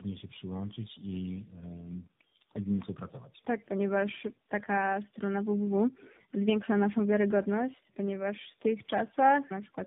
również się przyłączyć i z nimi współpracować. Tak, ponieważ taka strona www zwiększa naszą wiarygodność, ponieważ w tych czasach, na przykład